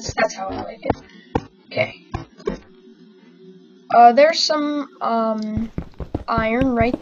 that's how I like it. Uh, there's some um, iron right